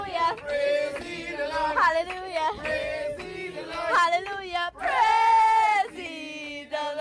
Praise the Lord, hallelujah. Praise the Lord, hallelujah. Praise the